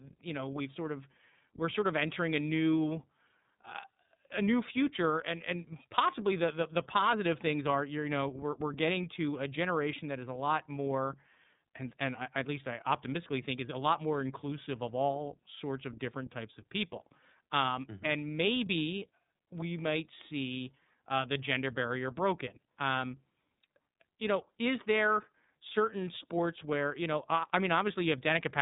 you know we've sort of we're sort of entering a new uh, a new future and and possibly the, the, the positive things are you know we're we're getting to a generation that is a lot more and and I, at least I optimistically think is a lot more inclusive of all sorts of different types of people. Um, mm-hmm. and maybe we might see uh, the gender barrier broken. Um, you know, is there certain sports where you know? Uh, I mean, obviously you have Danica